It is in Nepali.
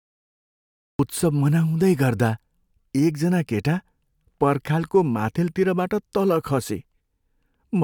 उत्सव मनाउँदै गर्दा एकजना केटा पर्खालको माथिल्तिरबाट तल खसे।